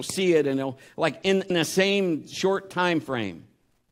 see it, and it'll, like in, in the same short time frame.